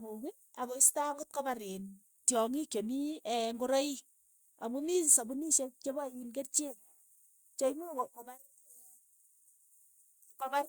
ii, akoistoi ang'ot kopar iin tyongik che mii ngoroik amu mii sapunishek chepo iin kericheek, che imuuch ko- kopar kopar